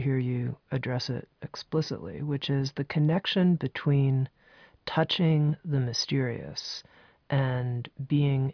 hear you address it explicitly, which is the connection between touching the mysterious and being